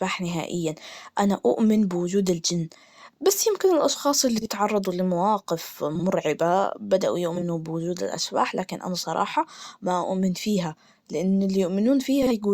نهائياً, أنا أؤمن بوجود الجن, بس يمكن الأشخاص اللي يتعرضون لمواقف مرعبة, بدأوا يؤممنوا بوجود الأشباح, لكن أنا بصراحة, ما أؤمن فيها, لأن اللي يؤمنون فيها يقولون